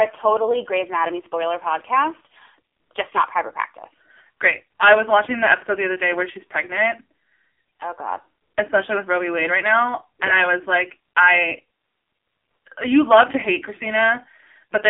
a totally Grey's Anatomy spoiler podcast, just not private practice. Great. I was watching the episode the other day where she's pregnant. Oh God. Especially with Roe v. Wade right now, yeah. and I was like, I. You love to hate Christina, but